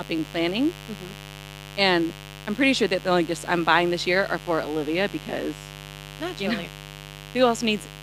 shopping planning, mm-hmm. and I'm pretty sure that the only gifts I'm buying this year are for Olivia because naturally, you know, who else needs